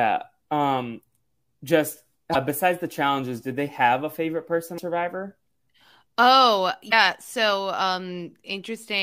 yeah. Um, just besides the challenges, did they have a favorite person Survivor? Oh yeah, so um, interesting